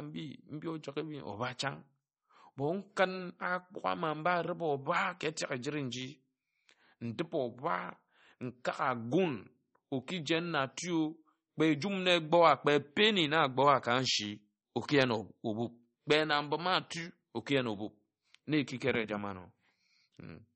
mbi nji ojak ebin̄ ȯba chan̄ but nkun ágbugha áma mbá rib oba ka etek ejiri nji ndip óba nkak ȧgūn oki jen na átu o kpe ejum na ēgbo a kpe penny ākpo a ka nshi oki yen ōbub kpe na mbim atu oki yen obub na ekikere ejama ano.